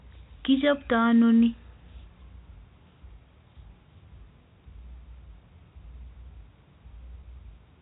Kichoptoi ano ni